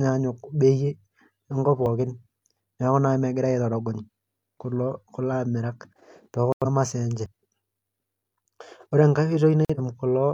kenyaanyuk bei enkop pookin neeku naa megirae aitorogony kulo kulo amirak tokuna masaa enche ore enkae oitoi naidim kulo